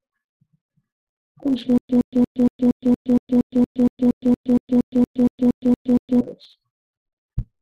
Uns vint habitades.